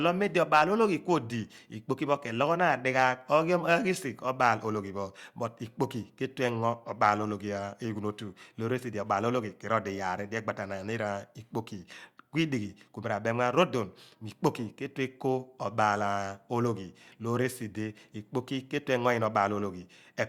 memdi obaa ologhi kuodi ikpoki pho keloghanaan dighaagh oghia ghisigh obaal ologhi pho but ikpoki ketue engo obaal olghi eghun otu obaal ologhi kiro odo iyaar di egbatanaan ni itikpoki kuidighi ku mi ra beem ghan mo rodon mo ikpoki ketue eko obaal ologhi loor esidi ikpoki kee tue engo nyi na obaal ologhi pho